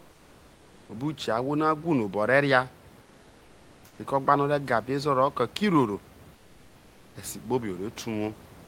obo ukie a hwo no̱ a who no a re̱ na reko̱ o̱gbu no̱ o̱ re̱ gaviezo̱ ro̱ke̱ okiroro ose kpobi o re te uwor